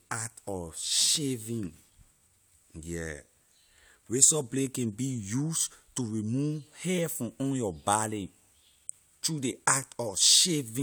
act of shaving yeah razor blade can be use to remove hair from on your body true the act of shaving